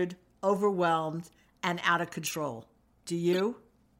overwhelmed, and out of control. Do you?